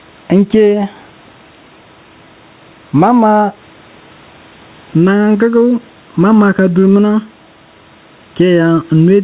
ng ke ma ma nagankuku ma maka durminan ke ng ya ng nwe du dibwi